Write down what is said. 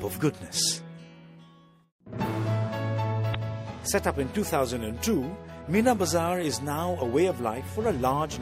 of goodness. Set up in 2002, Meena Bazaar is now a way of life for a large